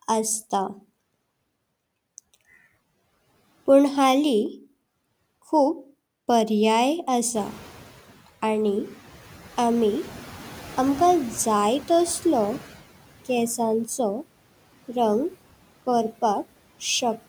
असता, पण हाळी खूप पर्याय असआं आनी आमी आमका जाईं तसलों केसांचो रंग करपाक शकता।